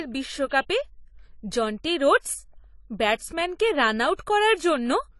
বিশ্বকাপে Jonty Rhodes ব্যাটসম্যানকে run out করার জন্য